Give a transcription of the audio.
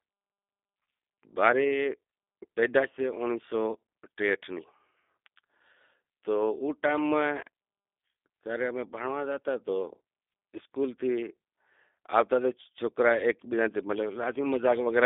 ماں ری پیدائش تھئی اونڑیہہ سو ٹیہٹھ ماں ری اسکول نا سوکراں تھیں مذاق وغیرہ